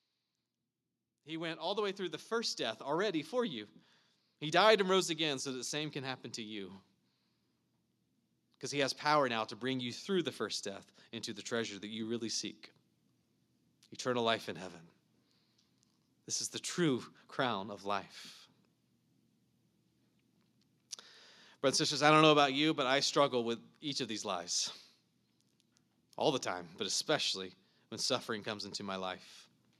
He went all the way through the first death already for you. He died and rose again so that the same can happen to you. Because he has power now to bring you through the first death into the treasure that you really seek eternal life in heaven. This is the true crown of life. Brothers and sisters, I don't know about you, but I struggle with each of these lies all the time, but especially when suffering comes into my life